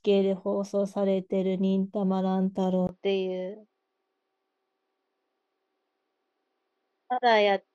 で放送されてる忍たま乱太郎っていうまだやっ